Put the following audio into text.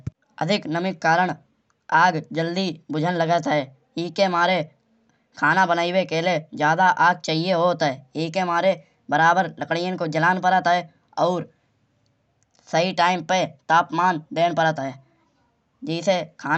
अधिक नमी के कारण आग जल्दी बुझन लागत है। ईके मारे खाना बनाइबे के लाए ज्यादा आग चाहीए होत है। ईके मारे बराबर लकड़ियां को जलान पड़त है। और सही टाइम पे तापमान देन पड़त है। जैसे खाना